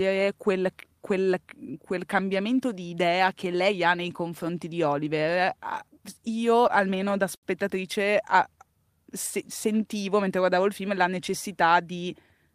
quel Quel, quel, cambiamento di idea che lei ha nei confronti di Oliver. Io, almeno da spettatrice, se- sentivo mentre guardavo il film la necessità di